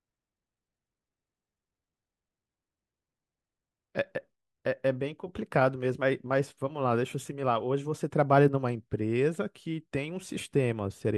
É, é, é é bem complicado mesmo, aí- mas vamos lá, deixa eu assimilar. Hoje você trabalha numa empresa que tem um sistema, seria